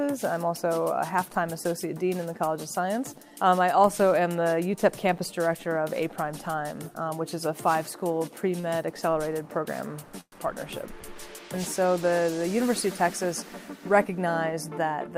I'm also a half-time associate dean in the College of Science. Um, I also am the UTEP campus director of A Prime Time, um, which is a five-school pre-med accelerated program partnership. And so the, the University of Texas recognized that the